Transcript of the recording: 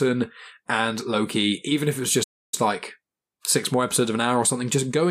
Wilson and Loki, even if it was just like six more episodes of an hour or something, just going